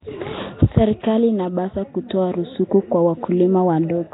Serikali inapaswa kutoa ruzuku kwa wakulima wa ndogo.